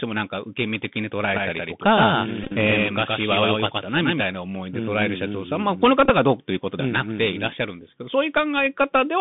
てもなんか受け身的に捉えたりとか、うんうんうん、えー、昔は良かったなみたいな思いで捉える社長さん、うんうんうん、まあ、この方がどうということではなくていらっしゃるんですけど、うんうんうん、そういう考え方で